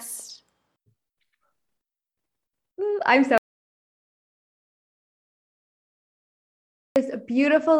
I'm so this beautiful